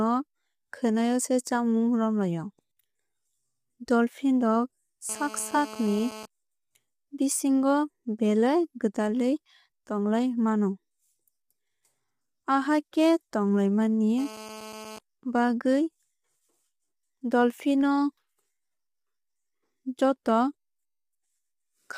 no khwnai o se chamung rom lai o. Dolphine rok sak sak ni bisingo belai gwdalawui tonglai mano. Ahai khe tonglamaini bagwui dolphin no jotono